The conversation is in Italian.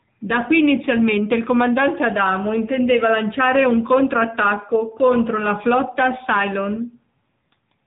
Da qui, inizialmente, il comandante Adamo intendeva lanciare un contro-attacco contro la flotta cylone.